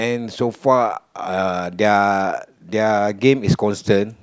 and so far uh their their game is constant